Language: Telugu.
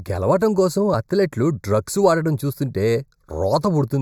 గెలవడం కోసం అథ్లెట్లు డ్రగ్స్ వాడటం చూస్తుంటే రోత పుడుతుంది.